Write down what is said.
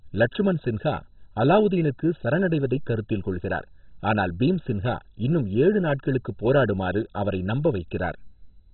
லட்சுமன்சின்ஹா அலாவுதீனுக்கு சரணடைவதைக் கருத்தில் கொள்கிறார், ஆனால் பீம்சின்ஹா இன்னும் ஏழு நாட்களுக்கு போராடுமாறு அவரை நம்ப வைக்கிறார்.